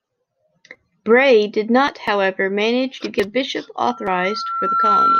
Bray did not, however, manage to get a bishop authorized for the colony.